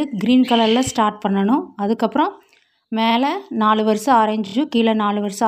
green கலரில் start பண்ணணும் அதுக்கப்புறம் மேலே நாலு வருஷம் ஆரஞ்சும் கீழே நாலு வருஷம்